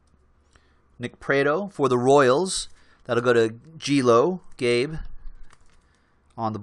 Nick Pratto for the Royals. That'll go to Gilo, Gabe, on the